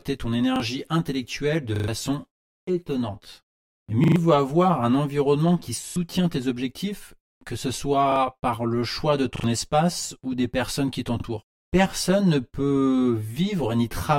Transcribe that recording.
ton énergie intellectuelle de façon étonnante. Mieux vaut avoir un environnement qui soutient tes objectifs que ce soit par le choix de ton espace ou des personnes qui t'entourent. Personne ne peut vivre ni travailler